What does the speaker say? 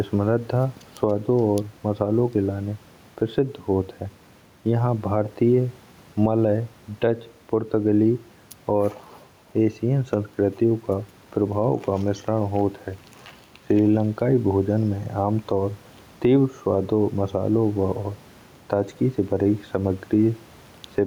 स्मृति स्वादों और मसालों के लिए प्रसिद्ध होती है यहाँ भारतीय मलय, डच, पुर्तगाली और एशियन संस्कृतियों का प्रभाव का मिश्रण होता है। श्रीलंकाई भोजन में आमतौर पर तीव्र स्वादों, मसालों और ताजगी से भरी सामग्री से